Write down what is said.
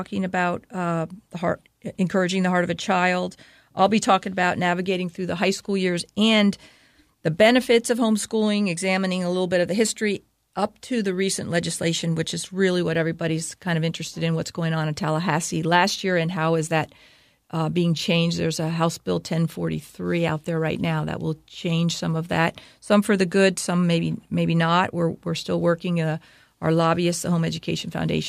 talking about uh, the heart, encouraging the heart of a child – I'll be talking about navigating through the high school years and the benefits of homeschooling, examining a little bit of the history up to the recent legislation, which is really what everybody's kind of interested in what's going on in Tallahassee last year and how is that uh, being changed. There's a House Bill 1043 out there right now that will change some of that, some for the good, some maybe maybe not. We're, we're still working. Uh, our lobbyists, the Home Education Foundation,